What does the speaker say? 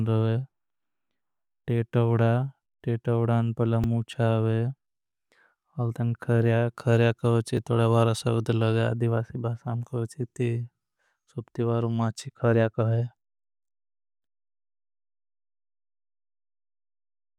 रवे टेटवड़ा न। पहला मुच्चा आवे अलधन खर्या खर्या कवचे तोड़ा। वारसावद लगा दिवासी भासाम कवचे ती सुप्तिवारु। माची खर्या कवहे।